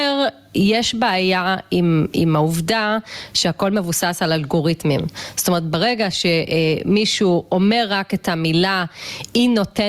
יש בעיה עם, עם העובדה שהכל מבוסס על אלגוריתמים. זאת אומרת, ברגע שמישהו אומר רק את המילה